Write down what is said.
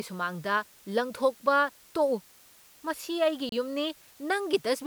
ꯁꯨꯃꯥꯡꯗ ꯂꯪꯊꯣꯛꯄ ꯇꯣꯛꯎ꯫ ꯃꯁꯤ ꯑꯩꯒꯤ ꯌꯨꯝꯅꯤ, ꯅꯪꯒꯤ ꯗꯁꯠꯕꯤꯟ